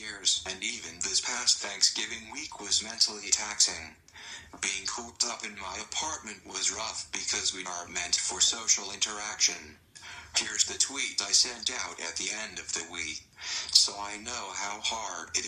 years, and even this past Thanksgiving week was mentally taxing. Being cooped up in my apartment was rough because we are meant for social interaction. Here's the tweet I sent out at the end of the week, so I know how hard it